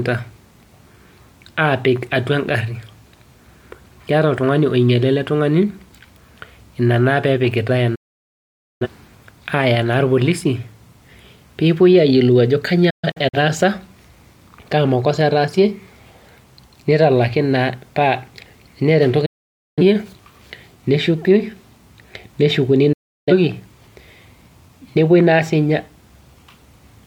apiik atua nkaari. Keetai ltung'ani onyaala ele ltung'ani enia naa pee ipikitaa ana ayaa naa ilpolisi pee eepoi eiyeloo ajoo kajoo apaa etaasa, kaa mokosa aitaasie neitalaaki naa paa teneeta ntokii neishuuki. Neishukuni ntokii nepoo naa sii nyaa